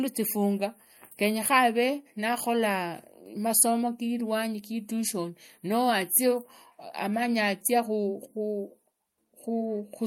zifunga havee natiholaa masomo qilwanyi qituhoni no anzie amala azikhu